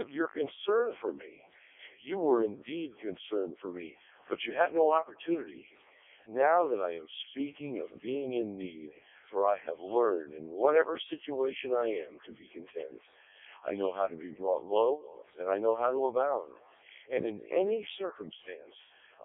your concern for me. You were indeed concerned for me, but you had no opportunity. Now that I am speaking of being in need, for I have learned in whatever situation I am to be content. I know how to be brought low, and I know how to abound. And in any circumstance,